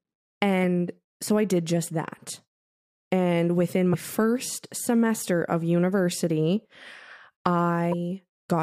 And so I did just that. And within my first semester of university, I got